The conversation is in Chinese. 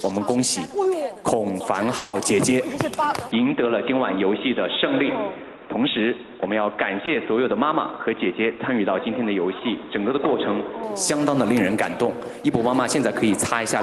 我们恭喜孔凡浩姐姐赢得了今晚游戏的胜利。同时，我们要感谢所有的妈妈和姐姐参与到今天的游戏，整个的过程相当的令人感动。一博妈妈现在可以擦一下